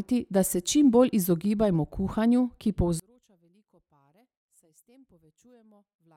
da se čim bolj izogibajmo kuhanju, ki povzroča veliko pare, saj s tem povečujemo